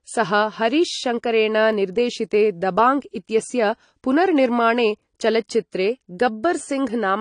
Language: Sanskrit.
सः हरीश् शङ्करेण निर्देशिते दबाङ्ग् इत्यस्य पुनर्निमाणे चलच्चित्रे गब्बर् सिङ्घ्